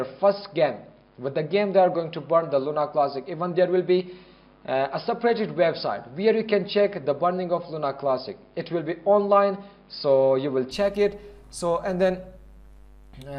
first game. With the game, they are going to burn the Luna Classic. Even there will be uh, a separated website where you can check the burning of Luna Classic. It will be online, so you will check it. So and then